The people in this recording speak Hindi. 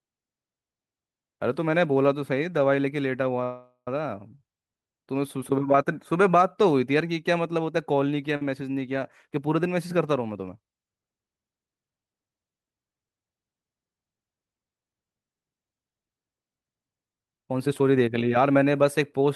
अरे तो मैंने बोला तो सही दवाई लेके लेटा हुआ था तुम्हें सु, सुबह बात सुबह बात तो हुई थी यार कि क्या मतलब होता है कॉल नहीं किया मैसेज नहीं किया कि पूरे दिन मैसेज करता रहूँ मैं तुम्हें कौन सी स्टोरी देख ली यार मैंने बस एक पोस्ट